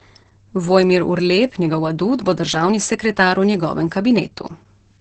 Vojmir Urlep, njegov adut, bo državni sekretar v njegovem kabinetu.